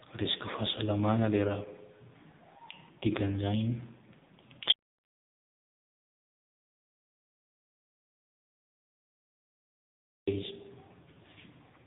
resaka fahasalamagna ilay raha. Dikan'izagny, tsy ilay izy.